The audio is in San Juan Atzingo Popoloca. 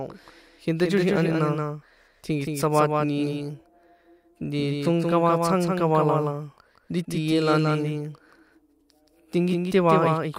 o̱ jente choxihñani na tjinki̱tsa va nti chronka va tsjánka va la ri tie la nti tꞌinkite va